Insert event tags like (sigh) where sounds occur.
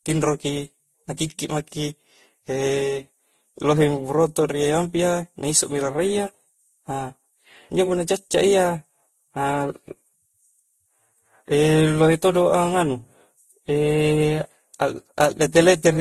tinro ki nakikkik maki, (hesitation) lohe mi burotok riampik a, naisokmi rarayya, (hesitation) injo punna cacca ia (hesitation) lohe todo angnganu (hesitation) aklete-lete